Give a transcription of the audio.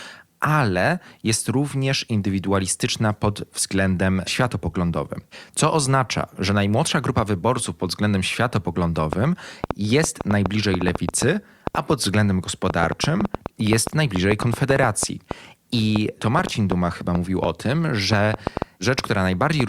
ale jest również indywidualistyczna pod względem światopoglądowym. Co oznacza, że najmłodsza grupa wyborców pod względem światopoglądowym jest najbliżej lewicy, a pod względem gospodarczym jest najbliżej konfederacji. I to Marcin Duma chyba mówił o tym, że Rzecz, która najbardziej